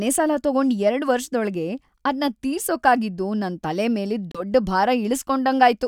ಸಾಲ ತಗೊಂಡ್ ಎರಡು ವರ್ಷದೊಳ್ಗೇ ಅದ್ನ ತೀರ್ಸೋಕಾಗಿದ್ದು ನನ್‌ ತಲೆ ಮೇಲಿದ್ ದೊಡ್ಡ್‌ ಭಾರ ಇಳುಸ್ಕೊಂಡಂಗಾಯ್ತು.